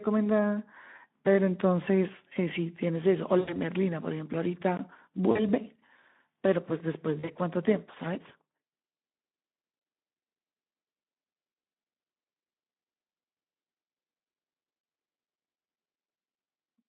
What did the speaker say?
recomendada, pero entonces eh, sí tienes eso. O la Merlina, por ejemplo, ahorita vuelve, pero pues después de cuánto tiempo, ¿sabes?